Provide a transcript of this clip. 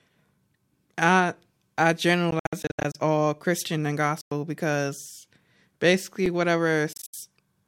I I generalize it as all Christian and gospel because basically whatever